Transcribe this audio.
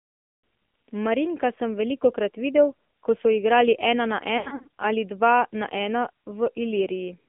Marinka sem velikokrat videl, kako so igrali ena na ena ali dva na ena na Iliriji.